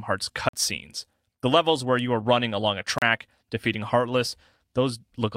Hearts cutscenes. The levels where you are running along a track, defeating Heartless, those look a